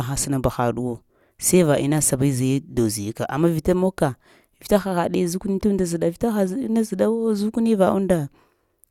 ha sənab haɗuwo sai vaa ina sabai zee daozi ka amma vita mogka vita hahaɗe zukani tunda, vita ha inna zəɗawo zukəni va unnda